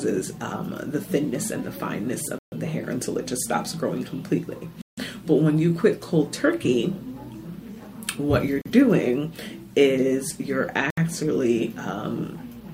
um, the thinness and the fineness of the hair until it just stops growing completely. But when you quit cold turkey, what you're doing is you're actually um,